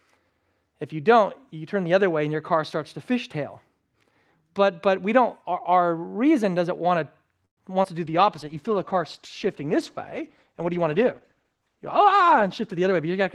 If you don't, you turn the other way and your car starts to fishtail. But, but we don't, our, our reason doesn't want to wants to do the opposite. You feel the car shifting this way, and what do you want to do? You go, ah, ah, ah and shift it the other way, but you